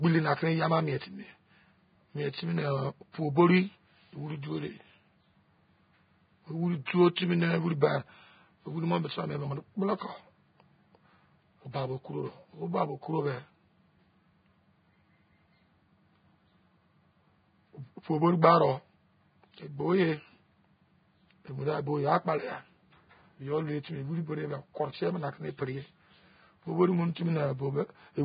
gbele na kere iye ma mien timi mien timi nee pu obori wiri dou de wiri dou timi wiri ba wiri ba mise bra mien ne emene kpolo ko o ba bo koro ro oba bo koro be opu obiri gba ro e bo ye e bo do bo ye akpale ya yo le timi wiri bo de ye okori tie mo na ke preye ba wiri mu timi ne bo be